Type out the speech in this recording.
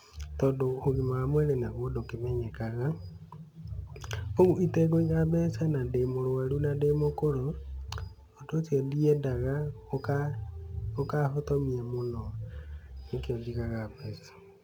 tondũ ũgima wa mwĩrĩ naguo ndũkĩmenyekaga, ũguo itekũiga mbeca na ndĩ mũrwaru na ndĩ mũkũrũ, ũndũ ũcio ndiendaga ũkahotomia mũno nĩkĩo njigaga mbeca.